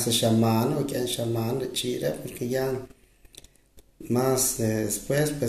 sa xamana o ka'ab' xamana re' chi re' porque ya más después pues